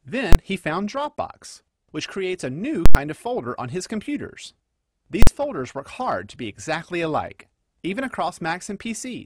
Then he found Dropbox, which creates a new kind of folder on his computers. These folders work hard to be exactly alike, even across Macs and PCs.